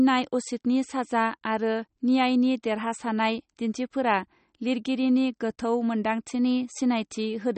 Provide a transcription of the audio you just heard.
इनाय असितनि साजा आरो नियायनि देरहासानाय दिन्थिफोरा लिरगिरिनि गोथौ मोन्दांथिनि सिनायथि होदों.